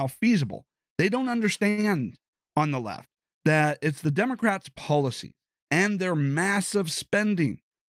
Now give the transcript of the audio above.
feasible. They don't understand on the left that it's the Democrats' policy and their massive spending